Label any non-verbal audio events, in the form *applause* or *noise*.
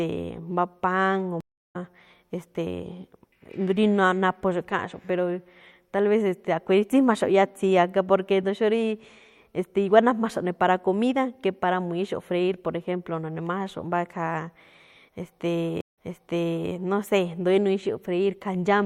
e̱ste̱e̱, *hesitation* mbá páán, o e̱ste̱e̱, *hesitation* rí na- naphoxo̱ꞌ kháanꞌxo̱ꞌ, pero tal vez, e̱ste̱e̱, a̱ꞌkhue̱n rí tsíjmaxo̱ꞌ yatsi̱i a̱ga, porque jndo xóo ríí, e̱ste̱e̱, igua̱á najmaxo̱ꞌ ne̱ para comida que para mu̱ñi̱íxo̱ꞌ freír, por ejemplo, nu̱ne̱májánxo̱ꞌ mbá ikhaa, e̱ste̱e̱, no sé, éndo rí nu̱ñi̱íxo̱ꞌ freír khaa ndxáma,